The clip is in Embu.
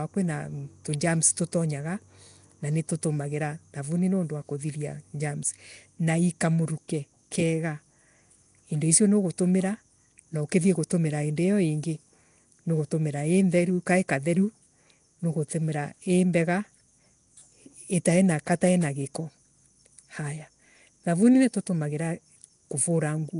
twira tu. gems tutanyaga na riitutumagire thavuni niundu wo kuthiria germs. Na ii tomuruke kega indo isio nugutumiira no ukithie kutumira indo iyoingii ni ugutumiira ii ntheru takantheru niugutumira ii mbega itaena kataena giiko. haya Thavuni nituttumagira kuvura nguo.